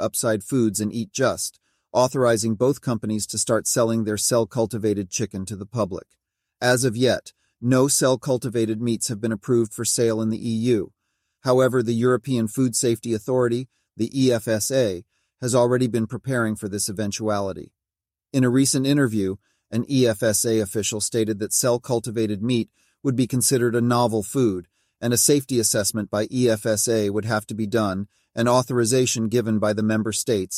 Upside Foods and Eat Just, authorizing both companies to start selling their cell cultivated chicken to the public. As of yet, no cell cultivated meats have been approved for sale in the EU. However, the European Food Safety Authority, the EFSA, has already been preparing for this eventuality. In a recent interview, an EFSA official stated that cell cultivated meat would be considered a novel food and a safety assessment by EFSA would have to be done and authorization given by the member states